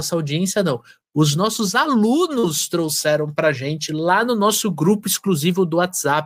nossa audiência não. Os nossos alunos trouxeram pra gente lá no nosso grupo exclusivo do WhatsApp.